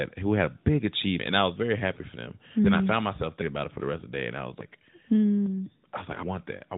who had a big achievement, and I was very happy for them. mm then I mm. found myself thinking about it for the rest of the day, and I was like, mm. I was like, I want that. I